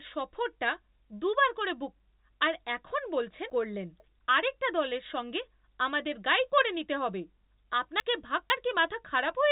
সফরটা দু'বার করে বুক করলেন, আর এখন বলছেন আরেকটা দলের সঙ্গে আমাদের গাইডকে ভাগ করে নিতে হবে। আপনার কি মাথা খারাপ হয়ে